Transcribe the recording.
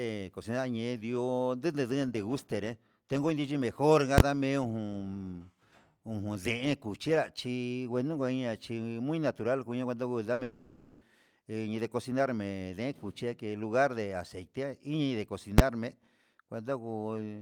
cocinar di'ó, ndo ndundende nde guste nré tenguyinchi mejor ngadame jun ujun ndee kuchia chí ngueno nguia chí en muy natural ngueña nguduu ngudame he ñii nde cocinar ndén cuche en lugar de aceite iin de cocinar me'e kuenda nguu